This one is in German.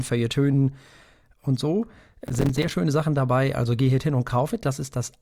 Feuilletönen und so sind sehr schöne Sachen dabei. Also gehet hin und kaufet. Das ist das